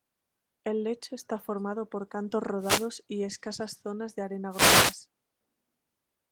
El lecho está formado por cantos rodados y escasas zonas de arenas gruesas.